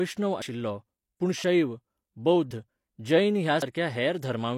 वैष्णव आशिल्लो, पूण शैव, बौध्द, जैन ह्या सारक्या हेर धर्मांविशीं